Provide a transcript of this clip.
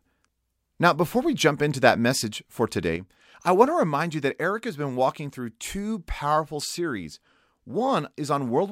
Now, before we jump into that message for today, I want to remind you that Eric has been walking through two powerful series. One is on World